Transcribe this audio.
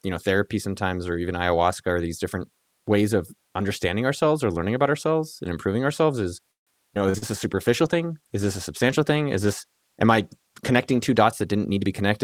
you know therapy sometimes or even ayahuasca or these different ways of understanding ourselves or learning about ourselves and improving ourselves is you know is this a superficial thing is this a substantial thing is this am i connecting two dots that didn't need to be connected